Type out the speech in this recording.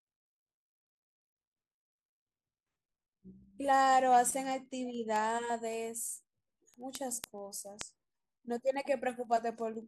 Claro, hacen actividades, muchas cosas. No tienes que preocuparte por